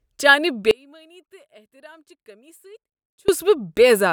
چانہ بے چھس بہ بیزار۔